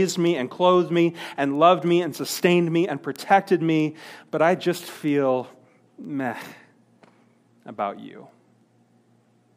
me and clothed me and loved me and sustained me and protected me, but I just feel meh about you.